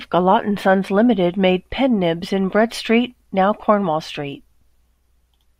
Gillott and Sons Limited made pen nibs in Bread Street, now Cornwall Street.